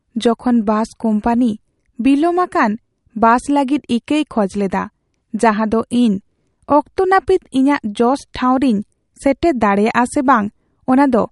ᱡᱚᱠᱷᱚᱱ bus company ᱵᱤᱞᱳᱢ ᱟᱠᱟᱱ ᱵᱟᱥ ᱞᱟᱹᱜᱤᱫ ᱤᱠᱟᱹᱭ ᱠᱷᱚᱡ ᱞᱮᱫᱟ, ᱡᱟᱦᱟᱸᱫᱚ ᱤᱧ ᱚᱠᱛᱚᱱᱟᱹᱯᱤᱛ ᱤᱧᱟᱹᱜ ᱡᱚᱥ ᱴᱷᱟᱶ ᱨᱤᱧ ᱥᱮᱴᱮᱨ ᱫᱟᱲᱮᱭᱟᱜᱼᱟ ᱥᱮ ᱵᱟᱝ ᱚᱱᱟᱫᱚ